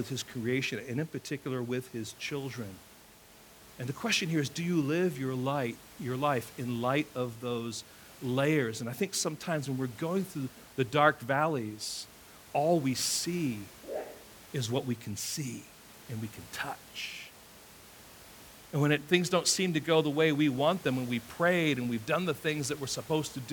with his creation and in particular with his children. And the question here is do you live your light your life in light of those layers? And I think sometimes when we're going through the dark valleys, all we see is what we can see and we can touch. And when it, things don't seem to go the way we want them, when we prayed and we've done the things that we're supposed to